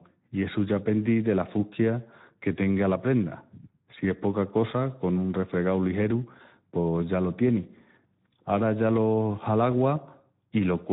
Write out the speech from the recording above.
i essu ya pendi dela fusquía que tenga la prenda. Si es poca cosa con un refregau ligeru pos ya lo tienis. Ara ya lo xalaguas i lo